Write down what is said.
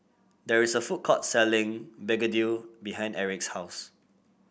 there is a food court selling Begedil behind Erich's house